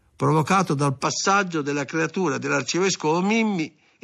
provocato dal passaggio della creatura dell'arcivescovo Mimmi,